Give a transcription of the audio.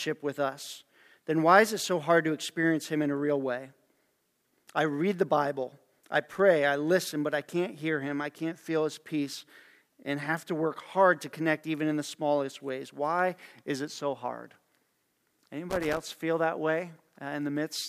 with us, then why is it so hard to experience Him in a real way? I read the Bible, I pray, I listen, but I can't hear Him, I can't feel His peace, and have to work hard to connect even in the smallest ways. Why is it so hard? Anybody else feel that way uh, in the midst